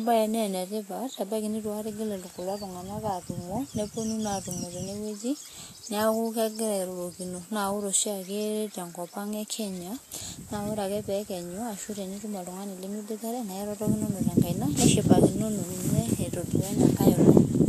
enabae nenetipat kebaiki nitu akata igil kulo tung'anak atumo, neponu naa atumo tenewueji, neeku kegira airorokino. Na ore oshiake tenkop ang e Kenya, na ore ake pekenyu ashu tenitum oltung'ani limiboitare, na irorokinono tenkaina nishipakinono ninye, itodua inankae olong'.